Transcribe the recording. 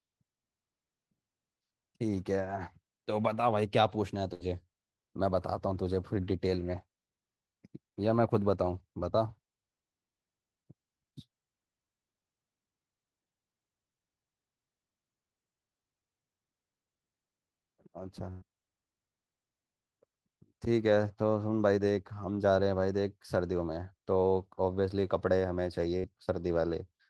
ठीक है तो बता भाई क्या पूछना है तुझे मैं बताता हूँ तुझे फिर डिटेल में या मैं खुद बताऊँ बता अच्छा ठीक है तो सुन भाई देख हम जा रहे हैं भाई देख सर्दियों में तो ऑब्वियसली कपड़े हमें चाहिए सर्दी वाले